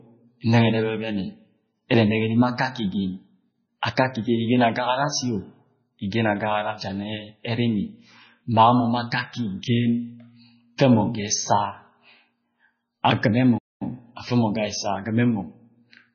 ẹnẹgẹ ni ẹbẹbẹnẹ, ẹrẹ ẹnẹgẹ ni ma akakẹ igen, akakẹ Igẹn, Igẹn agagara ashi o igen agagara ja ni erimi nbaga mọ ma akake Igen nfẹ mọ ga ẹsa agɨme mọ afẹ mọ ga ẹsa agɨmẹ mọ